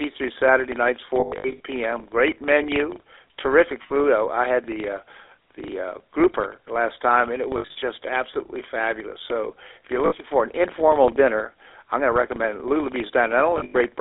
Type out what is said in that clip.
through Saturday nights, 4 to 8 p.m. Great menu, terrific food. I, I had the. Uh, the uh, grouper last time, and it was just absolutely fabulous. So, if you're looking for an informal dinner, I'm going to recommend Lulubee's Diner. Not only great